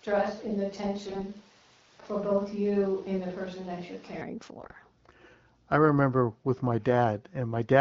stress and the tension for both you and the person that you're caring for. I remember with my dad, and my